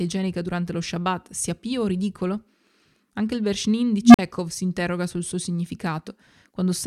igienica durante lo Shabbat sia pio o ridicolo? Anche il Vershnin di Chekhov si interroga sul suo significato, quando